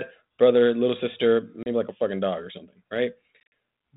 brother, little sister, maybe like a fucking dog or something, right?